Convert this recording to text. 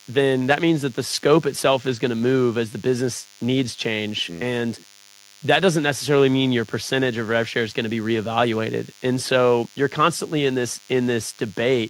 Then that means that the scope itself is going to move as the business needs change, mm. and that doesn't necessarily mean your percentage of rev share is going to be reevaluated. And so you're constantly in this in this debate